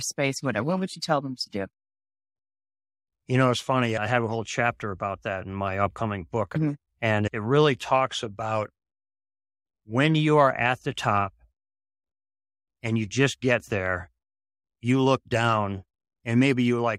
space, whatever. What would you tell them to do? You know, it's funny. I have a whole chapter about that in my upcoming book. Mm-hmm. And it really talks about when you are at the top and you just get there, you look down and maybe you're like,